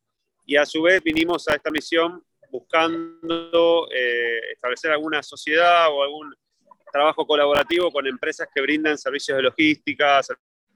Y a su vez vinimos a esta misión buscando establecer alguna sociedad o algún, trabajo colaborativo con empresas que brindan servicios de logística,